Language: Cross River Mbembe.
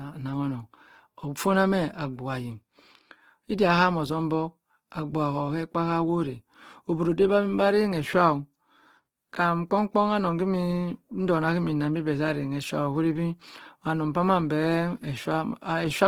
anahonong ofonah meh abuah yin iddia aham ozhumbuk abhua kor khe ekper ha woreh obhrodhe bi anah rhenghe shao kham kpongh kpongh anong kimi ndaongha kini nang bi beh zah rhenghesha ehuribi anong phaman beh esha, esha